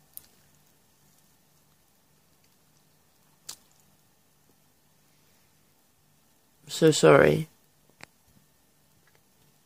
so sorry